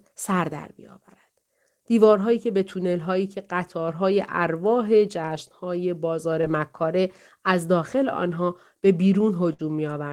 سر در بیاورد دیوارهایی که به تونلهایی که قطارهای ارواح جشنهای بازار مکاره از داخل آنها به بیرون هجوم می